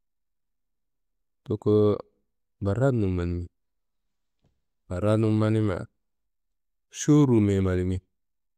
tokowo baratunum manimi, baratunum manimia, šuwurrunummiye manimi